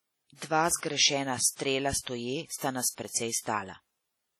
Dva zgrešena strela stoje sta nas precej stala.